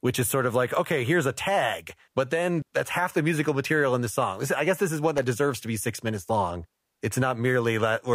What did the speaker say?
which is sort of like, okay, here's a tag, but then that's half the musical material in the song. I guess this is one that deserves to be six minutes long. It's not merely that we're